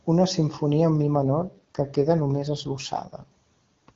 una simfonia en mi menor, que queda només esbossada.